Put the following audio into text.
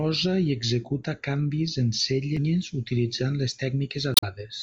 i executa canvis en celles pestanyes utilitzant les tècniques adequades.